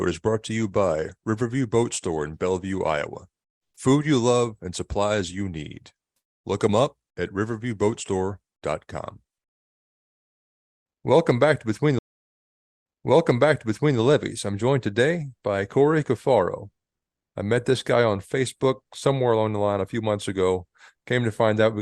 is brought to you by Riverview Boat Store in Bellevue, Iowa. Food you love and supplies you need. Look them up at riverviewboatstore.com. Welcome back to Between the Levees. I'm joined today by Kory Cafaro. I met this guy on Facebook somewhere along the line a few months ago. Came to find out we